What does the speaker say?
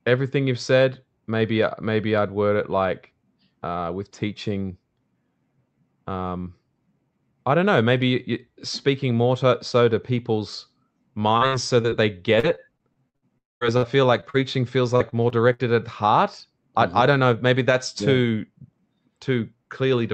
everything you've said. Maybe, uh, maybe I'd word it like uh, with teaching. Um, I don't know. Maybe speaking more to, so to people's minds so that they get it. Whereas I feel like preaching feels like more directed at heart. Mm-hmm. I, I don't know. Maybe that's too yeah. too clearly